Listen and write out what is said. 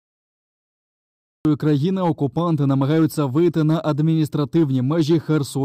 країни окупанти намагаються вийти на адміністративні межі Херсонської